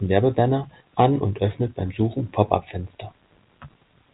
Werbebanner an und öffnet beim Suchen Popup-Fenster.